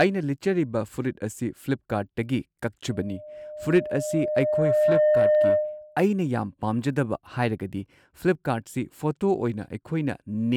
ꯑꯩꯅ ꯂꯤꯠꯆꯔꯤꯕ ꯐꯨꯔꯤꯠ ꯑꯁꯤ ꯐ꯭ꯂꯤꯞ ꯀꯥꯔꯠꯇꯒꯤ ꯀꯛꯆꯕꯅꯤ ꯐꯨꯔꯤꯠ ꯑꯁꯤ ꯑꯩꯈꯣꯏ ꯐ꯭ꯂꯤꯞ ꯀꯥꯔꯠꯀꯤ ꯑꯩꯅ ꯌꯥꯝ ꯄꯥꯝꯖꯗꯕ ꯍꯥꯏꯔꯒꯗꯤ ꯐ꯭ꯂꯤꯞ ꯀꯥꯔꯠꯁꯤ ꯐꯣꯇꯣ ꯑꯣꯏꯅ ꯑꯩꯈꯣꯏꯅ